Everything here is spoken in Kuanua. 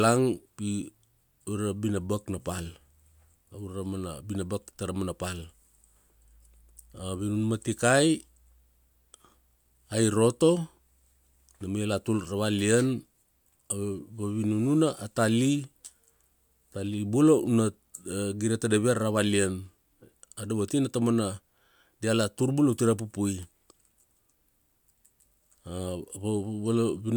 palang pi ure binabak na pal. Ure ra mana binabak tara mana pal. A vinun ma tikai, airoto, nam i la tur ra valian, a vavinuna a tali, tali bula una gire tadavia ara ra valian. A dovatina tamana diala tur bula ti ra pupui. A avalavinun